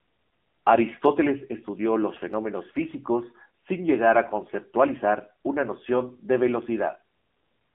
Aristóteles estudió los fenómenos físicos sin llegar a conceptualizar una noción de velocidad.